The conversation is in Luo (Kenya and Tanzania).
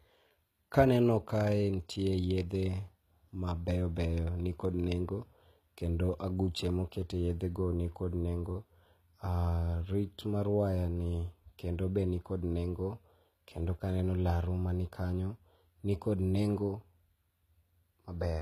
Kaneno kae nitie yedhe mabeyobeyo ni kod nengo, kendo aguche mokete yedhego ni kod nengo. Arit mar wayani kendo be ni kod nengo , kendo kaeno laru mani kanyo ni kod nengo maber.